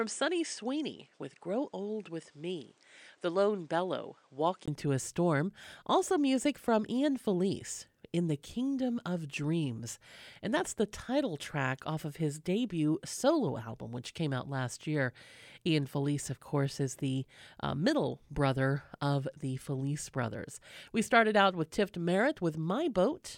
Sunny Sweeney with Grow Old With Me, The Lone Bellow, Walk Into a Storm, also music from Ian Felice, in the Kingdom of Dreams. And that's the title track off of his debut solo album, which came out last year. Ian Felice, of course, is the uh, middle brother of the Felice brothers. We started out with Tift Merritt with My Boat